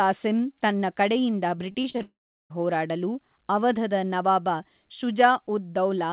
ಕಾಸಿಮ್ ತನ್ನ ಕಡೆಯಿಂದ ಬ್ರಿಟಿಷರೊಂದಿಗೆ ಹೊರಾಡಲು ಅವಧದ ನವಾಬ ಶುಜಾ-ಉದ್-ದೌಲಾ